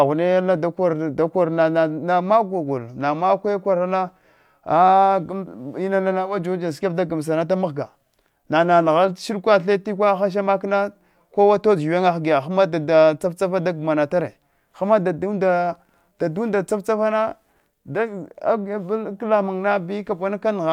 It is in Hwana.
kaghune alanda korna nana makwa golna makwa golna nama kwe korna a inana waja waja shiket dagamanata mghga nana nghal shirkwa the tikwa hashe makna kowa toda ghiwenyagha giya hamma dada tsaftsafa dagamatare haman dadaunda dadaunda tsaftsafana an kag alan lamun bi kabuwaka ngha